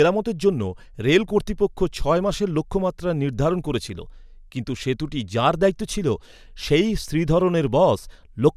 মেরামতের জন্য রেল কর্তৃপক্ষ ছয় মাসের লক্ষ্যমাত্রা নির্ধারণ করেছিল। কিন্তু সেতুটি যাঁর দায়িত্বে ছিল, সেই শ্রীধরনের বস,